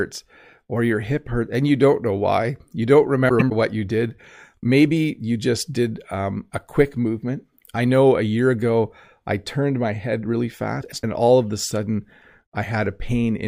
hurts or your hip hurts and you don't know why. You don't remember what you did. Maybe you just did um, a quick movement. I know a year ago I turned my head really fast and all of the sudden I had a pain in